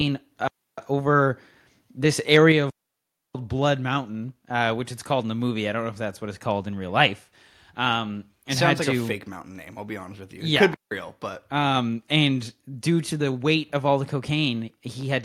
over this area of called Blood Mountain, uh, which it's called in the movie. I don't know if that's what it's called in real life. Um, and Sounds had like to, a fake mountain name. I'll be honest with you. It yeah. could real, but um, and due to the weight of all the cocaine, he had